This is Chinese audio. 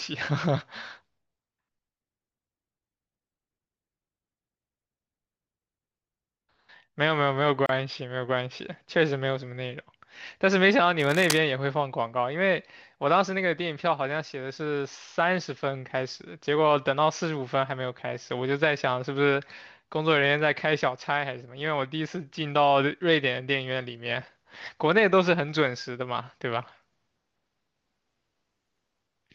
西，没有没有没有关系，没有关系，确实没有什么内容。但是没想到你们那边也会放广告，因为我当时那个电影票好像写的是三十分开始，结果等到四十五分还没有开始，我就在想是不是工作人员在开小差还是什么？因为我第一次进到瑞典的电影院里面，国内都是很准时的嘛，对吧？